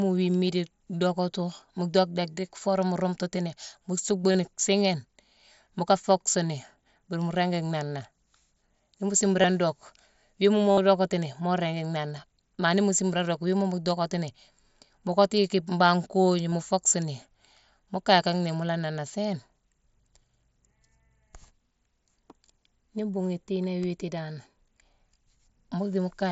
mu wiiye mmiidine dhockatu, mu dhock déck- déck foo worama mu ruuntatini, mu suuckbuni siighine, mu ka focksini mburu ringi nhanna. Nii mu siimrane dhock, wiima moo dhockatini, moo ringi nhanna. Maa ni mu siimrane ni dock, wiima mu dockatini, mu kottu yicki mbangh nkoognu, mu focksini, mu kaye ka nhééyine, mu la nanné sééne. Nii mbhuughune itiiné iwiiti dan mu dii mu kaye